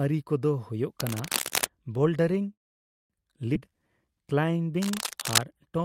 ᱟᱹᱨᱤ ᱠᱚᱫᱚ ᱦᱳᱭᱳᱜ ᱠᱟᱱᱟ ᱵᱳᱞᱰᱟᱨᱤᱝ, ᱞᱤᱰ ᱠᱞᱟᱭᱤᱢᱵᱤᱝ ᱟᱨ ᱴᱚᱯ